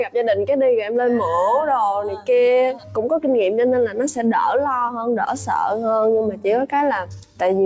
gặp gia đình cái đi rồi em lên mổ rồi này kia cũng có kinh nghiệm cho nên là nó sẽ đỡ lo hơn đỡ sợ hơn nhưng mà chỉ có cái là tại vì